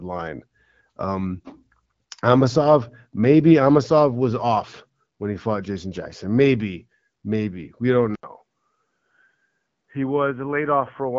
line. Um, Amosov, maybe Amosov was off when he fought Jason Jackson. Maybe, maybe we don't know. He was laid off for a